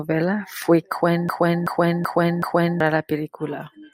novela, fue quien para la película.